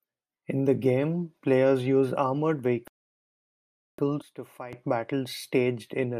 In the game, players use armored vehicles to fight battles staged in